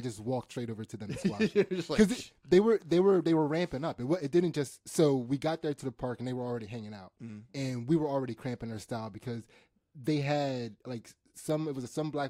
just walked straight over to them to squash. because like, they, were they were they were ramping up. It, it didn't just so we got there to the park and they were already hanging out, mm. and we were already cramping our style because they had like some it was a, some black